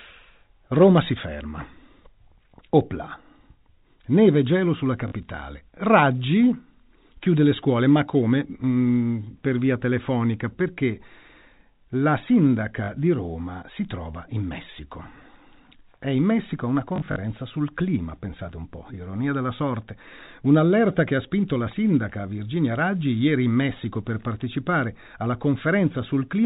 Roma si ferma. Opla. Neve e gelo sulla capitale. Raggi chiude le scuole, ma come? Mm, per via telefonica, perché la sindaca di Roma si trova in Messico. È in Messico a una conferenza sul clima, pensate un po', ironia della sorte. Un'allerta che ha spinto la sindaca Virginia Raggi ieri in Messico per partecipare alla conferenza sul clima